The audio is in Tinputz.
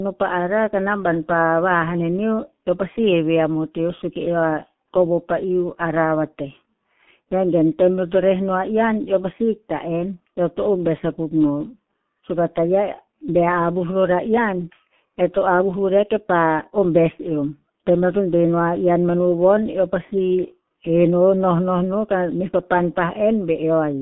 pa arah ka namban pa vaha aneneo, eo pasi heve amot eo suk eo a kovo pa iuh arah vateh. Vengen tem eo to reh no a yian, eo pasi ikta enn, eo to ombes akuk no. Suk a taia be avuh ror a yian, eh to avuh vuria ke pa ombes eom. Tem eo to deh no a yian manu von eo pasi he no nohnoh noo ka meh papan pa enn be eo ahik.